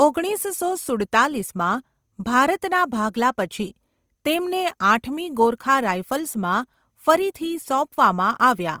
ઓગણીસસો સુડતાલીસમાં ભારતના ભાગલા પછી, તેમને આઠમી ગોરખા રાઈફલ્સમાં ફરીથી સોંપવામાં આવ્યા.